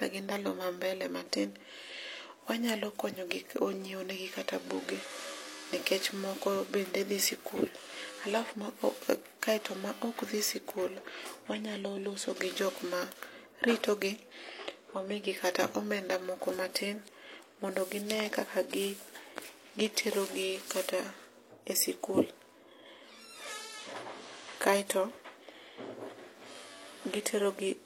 gi ndalo ma mbele matin. Wanyalo konyo gi nyiewo ne gi kata buge nikech moko bende dhi sikul alafu kaeto maok dhi sikul wanyalo loso gi jok ma rito gi wamigi kata omenda moko matin mondo gine kaka gitero gi kata e sikul kaeto gitero gi